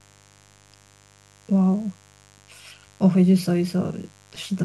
哇哦，我回去搜一搜是怎